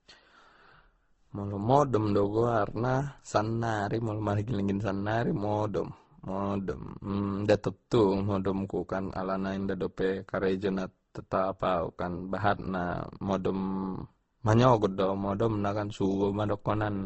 Molo modom do goarna sannari molo maligin-ligin sannari modom modom inda tottu modom ku alana inda dope karejo na tetap au kan bahat na modom manyogot do au modom na kan subuh ma dokonan